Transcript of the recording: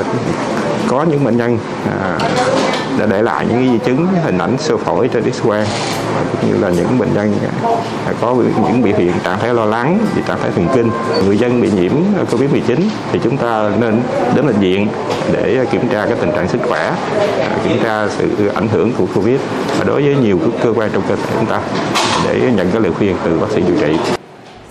có những bệnh nhân à, đã để lại những di chứng những hình ảnh sơ phổi trên x quang cũng như là những bệnh nhân à, có những biểu hiện trạng thái lo lắng vì trạng thái thần kinh người dân bị nhiễm covid 19 thì chúng ta nên đến bệnh viện để kiểm tra cái tình trạng sức khỏe à, kiểm tra sự ảnh hưởng của covid đối với nhiều cơ quan trong cơ thể chúng ta để nhận cái lời khuyên từ bác sĩ điều trị